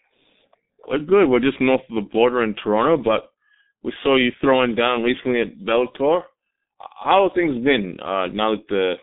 We're good. We're just north of the border in Toronto, but we saw you throwing down recently at Bellator. How have things been uh, now that the